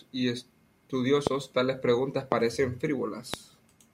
y estudiosos tales preguntas parecen frívolas.